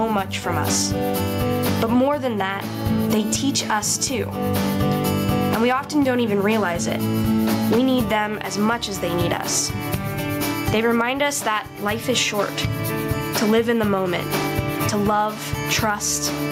much from us. But more than that, they teach us too. And we often don't even realize it. We need them as much as they need us. They remind us that life is short, to live in the moment, to love, trust,